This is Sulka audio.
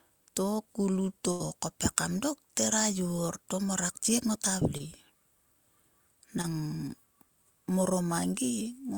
ku lu to pekam dok thera yor to mor aktiek ngot hera vle nang mor o mangi